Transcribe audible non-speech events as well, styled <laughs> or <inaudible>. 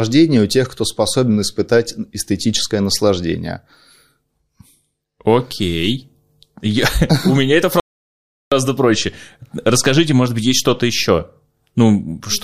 наслаждение у тех, кто способен испытать эстетическое наслаждение. Окей. <laughs> у меня эта фраза гораздо проще. Расскажите, может быть, есть что-то еще? Ну, что